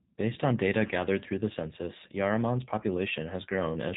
Based on data gathered through the census, Yarraman's population has grown as